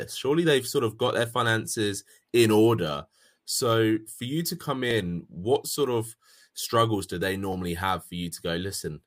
this. Surely they've sort of got their finances in order. So for you to come in, what sort of struggles do they normally have for you to go listen?